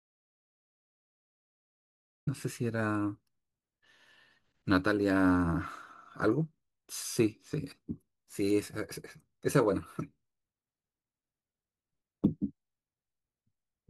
artistas no sé si era Natalia algo. Sí, sí, sí, es- es- es- esa es buena.